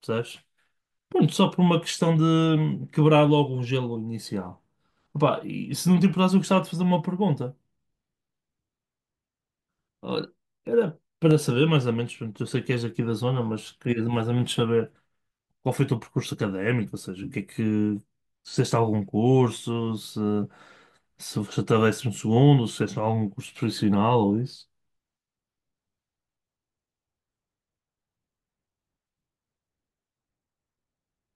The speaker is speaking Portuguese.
percebes? Pronto, só por uma questão de quebrar logo o gelo inicial. Opá, e se não te importasse, eu gostava de fazer uma pergunta. Olha, era para saber mais ou menos, pronto, eu sei que és aqui da zona, mas queria mais ou menos saber. Qual foi o teu percurso académico? Ou seja, o que é que. Se fizeste algum curso, se, se estavesse um segundo, se fizeste algum curso profissional ou isso?